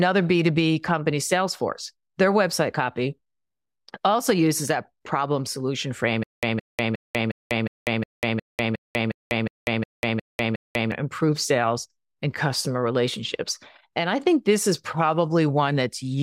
another B2B company, Salesforce, their website copy also uses that problem solution framing. to improve sales and customer relationships. And I think this is probably one that's